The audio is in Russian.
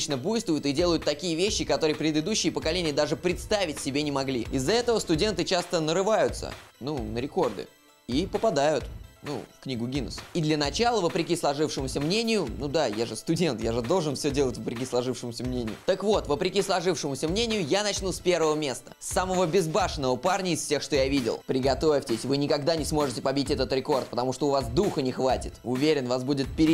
буйствуют и делают такие вещи, которые предыдущие поколения даже представить себе не могли. Из-за этого студенты часто нарываются, ну, на рекорды, и попадают ну, книгу Гиннесса. И для начала, вопреки сложившемуся мнению, ну да, я же студент, я же должен все делать вопреки сложившемуся мнению. Так вот, вопреки сложившемуся мнению, я начну с первого места. С самого безбашенного парня из всех, что я видел. Приготовьтесь, вы никогда не сможете побить этот рекорд, потому что у вас духа не хватит. Уверен, вас будет